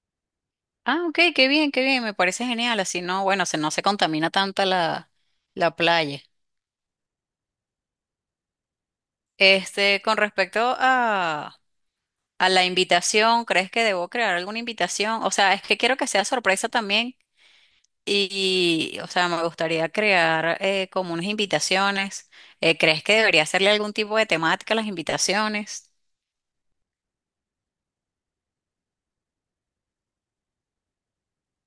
ah, ok, qué bien, qué bien, me parece genial. Así no, bueno, se, no se contamina tanta la, la playa. Este, con respecto a, A la invitación, ¿crees que debo crear alguna invitación? O sea, es que quiero que sea sorpresa también y, o sea, me gustaría crear eh, como unas invitaciones. Eh, ¿crees que debería hacerle algún tipo de temática a las invitaciones?